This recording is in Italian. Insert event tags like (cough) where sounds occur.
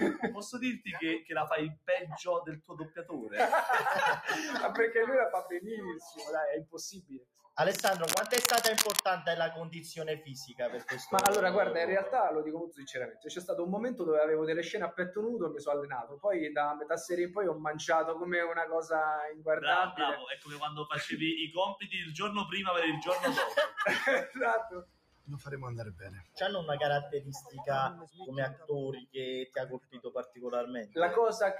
(laughs) posso dirti che, che, la fai peggio del tuo doppiatore? (laughs) Ma perché lui la fa benissimo, dai, è impossibile. Alessandro, quanto è stata importante la condizione fisica per questo? Ma allora, guarda, in realtà lo dico molto sinceramente, c'è stato un momento dove avevo delle scene a petto nudo e mi sono allenato, poi da metà serie in poi ho mangiato come una cosa inguardabile. Bravo, bravo. è come quando facevi i compiti il giorno prima prima per il giorno dopo. (laughs) esatto lo faremo andare bene. C'hanno una caratteristica come attori che ti ha colpito particolarmente. La cosa